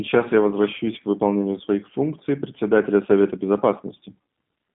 Сейчас я возвращаюсь к выполнению своих функций Председателя Совета Безопасности.